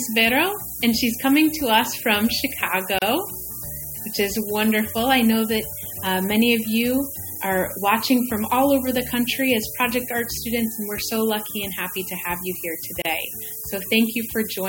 Vero, and she's coming to us from Chicago, which is wonderful. I know that uh, many of you are watching from all over the country as ProjectArt students, and we're so lucky and happy to have you here today. So thank you for joining